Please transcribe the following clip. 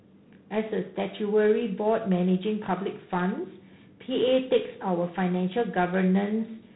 as a statutory board managing public funds P A takes our financial governance